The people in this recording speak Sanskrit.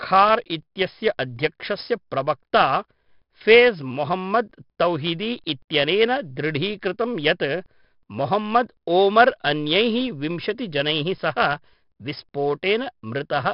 तखार् इत्यस्य अध्यक्षस्य प्रवक्ता फेज़ मोहम्मद् तौहिदी इत्यनेन दृढीकृतं यत् मोहम्मद् ओमर् अन्यैः विंशतिजनैः सह विस्फोटेन मृतः